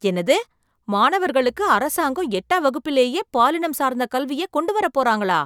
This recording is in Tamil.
என்னது! மாணவர்களுக்கு அரசாங்கம் எட்டாம் வகுப்பிலேயே பாலினம் சார்ந்த கல்வியை கொண்டு வரப் போறாங்களா?